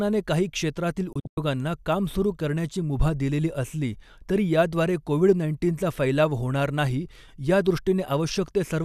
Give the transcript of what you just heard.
काही क्षेत्रातील उद्योगांना काम सुरु करण्याची मुभा दिलेली असली तरी, याद्वारे कोविड नाईन्टीनचा फैलाव होणार नाही यादृष्टीने आवश्यक ते सर्व